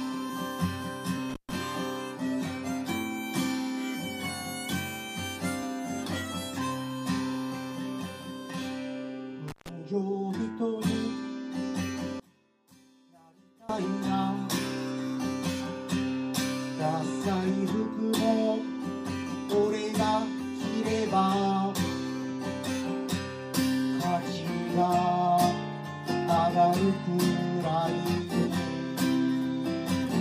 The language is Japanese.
たいなダサい服も